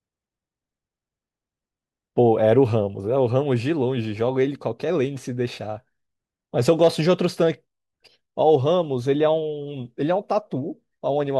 Pô, era o Ramos. É o Ramos de longe. Jogo ele em qualquer lane se deixar. Mas eu gosto de outros Ó, o Ramos, ele é um, ele é um tatu, é um animal